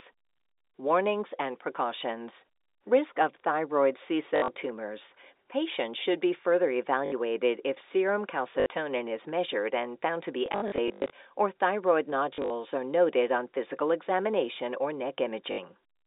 Warnings and precautions. Risk of thyroid C cell tumors. Patients should be further evaluated if serum calcitonin is measured and found to be elevated or thyroid nodules are noted on physical examination or neck imaging.